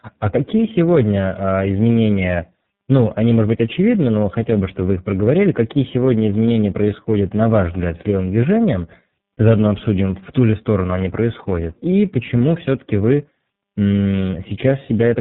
А какие сегодня э, изменения, ну, они, может быть, очевидны, но хотел бы, чтобы вы их проговорили. Какие сегодня изменения происходят, на ваш взгляд, с левым движением? Заодно обсудим, в ту ли сторону они происходят. И почему все-таки вы сейчас себя, я так